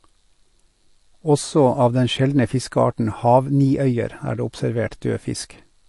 Også av den sjeldne fiskearten "hav-niøyer" er det observert død fisk.